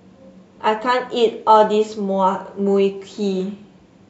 I can't eat all this Mui Kee